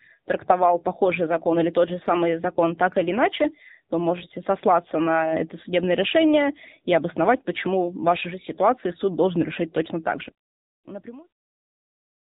трактовал похожий закон или тот же самый закон так или иначе, вы можете сослаться на это судебное решение и обосновать, почему в вашей же ситуации суд должен решить точно так же. Напрямую судебные решения на